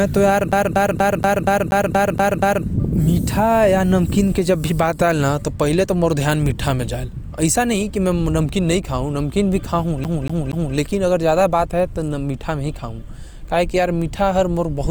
मीठा अउ नमकीन म मीठा खाना पसंद करहुँ काबर की मीठा मोर